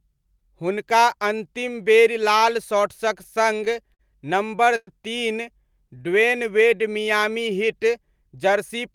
हुनका अन्तिम बेरि लाल शॉर्ट्सक सङ्ग नम्बर तीन Dwyane Wade Miami Heat Jersey